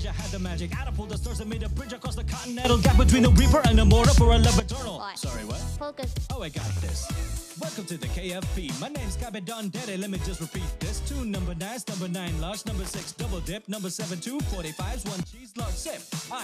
I had the magic. I'd pull pulled the stars and made a bridge across the continental gap between the Reaper and the Mortal for a love eternal. What? Sorry, what? Focus. Oh, I got this. Welcome to the KFP. My name's Kabedon Dere. Let me just repeat this two number nine, number nine large, number six double dip, number seven forty fives, one cheese large sip. I'd